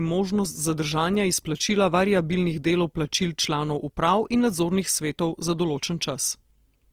možnost zadržanja izplačila variabilnih delov plačil članov uprav in nadzornih svetov za določen čas.